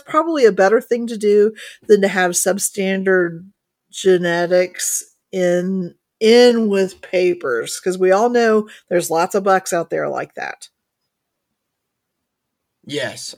probably a better thing to do than to have substandard genetics in in with papers because we all know there's lots of bucks out there like that. Yes,